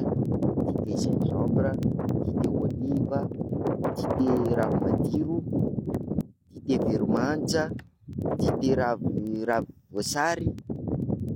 dité gingembre, dité ôliva, dité ravi-madiro, dité veromanitra, dité ravim-boasary.